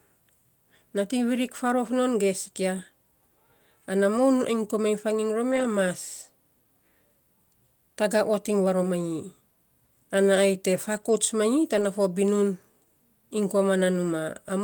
nating viirik faarof non ge sikia, ana moun ai komainy faging rom ya mas tagaa ot iny varomainyi, ana ai te fakouts manyi tana fo binun iny koman na nuuma. A